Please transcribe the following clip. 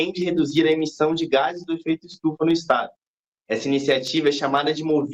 reduzir a emissão de gases do efeito estufa no estado. Essa iniciativa é chamada de Movido